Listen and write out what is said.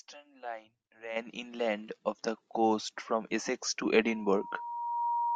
Eastern Line ran inland of the coast from Essex to Edinburgh.